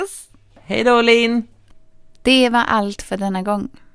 Hej då Linn. Det var allt för denna gång.